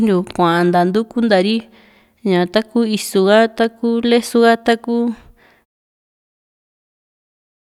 ntiu ku´an nta ntukun ntaa ri ña taku isu ka, taku lesu ha taku, ra´ña niin ta ri